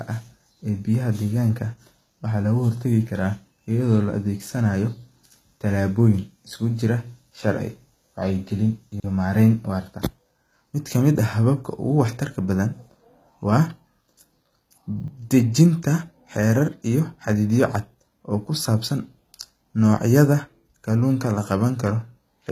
ah ee biyaha deganka, waxa logahortagi karaa iyado laadegsanayo talaboyin iskukujira wacyi galin iyo maroyin, mid kamid ah hababka ogu waxtarka badan wa dejinta herar iyo hididyo cad oo kusabsan nocyada kalunka laqawankaro iyo